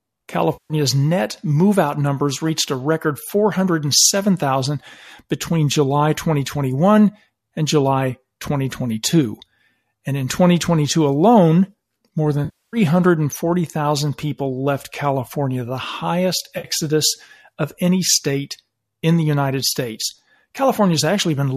California's net move out numbers reached a record 407,000 between July 2021 and July 2022. And in 2022 alone, more than 340,000 people left California, the highest exodus of any state in the United States. California's actually been